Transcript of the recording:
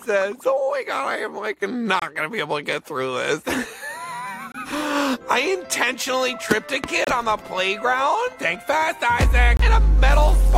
recess. Oh my god, I am like not gonna be able to get through this. I intentionally tripped a kid on the playground. Tank fast, Isaac, and a metal